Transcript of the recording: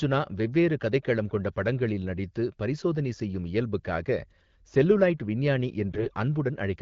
வெவ்வேறு கதைக்களம் கொண்ட படங்களில் நடித்து பரிசோதனை செய்யும் இயல்புக்காக 'செல்லுலாயிட் விஞ்ஞானி' என்று அன்புடன்